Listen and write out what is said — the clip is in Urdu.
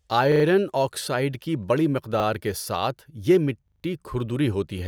آئرن آکسائڈ کی بڑی مقدار کے ساتھ یہ مٹی کھردری ہوتی